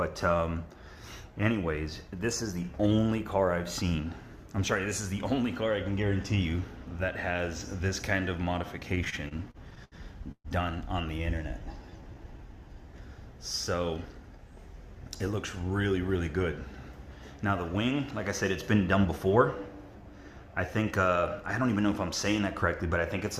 but um, anyways, this is the only car I've seen. I'm sorry, this is the only car I can guarantee you that has this kind of modification done on the internet. So it looks really, really good. Now the wing, like I said, it's been done before. I think uh, I don't even know if I'm saying that correctly, but I think it's